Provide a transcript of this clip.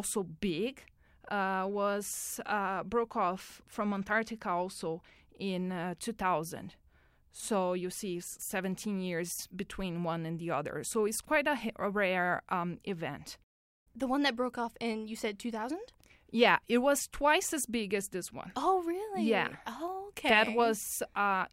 also big, uh, was uh, broke off from Antarctica also in uh, 2000. So you see 17 years between one and the other. So it's quite a, a rare um, event. The one that broke off in, you said 2000? Yeah, it was twice as big as this one. Oh, really? Yeah. Oh, okay. That was, uh,